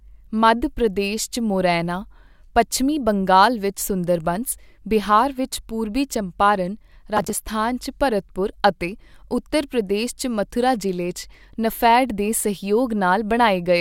ਮੱਧ ਪ੍ਰਦੇਸ਼ ਚ ਮੋਰੈਨਾ, ਪੱਛਮੀ ਬੰਗਾਲ ਵਿਚ ਸੁੰਦਰਬੰਸ, ਬਿਹਾਰ ਵਿਚ ਪੂਰਬੀ ਚੰਪਾਰਨ, ਰਾਜਸਥਾਨ ਚ ਭਰਤਪੁਰ ਅਤੇ ਉੱਤਰ ਪ੍ਰਦੇਸ਼ ਚ ਮਥੁਰਾ ਜ਼ਿਲੇ ਚ ਨੇਫ਼ੇਡ ਦੇ ਸਹਿਯੋਗ ਨਾਲ ਬਣਾਏ ਗਏ